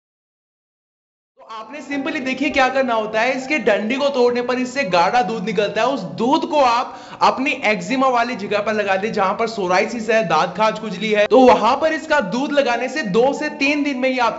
खरोच आ चुके हैं तो आपने सिंपली देखिए क्या करना होता है इसके डंडी को तोड़ने पर इससे गाढ़ा दूध निकलता है उस दूध को आप अपनी एक्जिमा वाली जगह पर लगा दे जहां पर सोराइसिस है दाद खाज खुजली है तो वहां पर इसका दूध लगाने से दो से तीन दिन में ही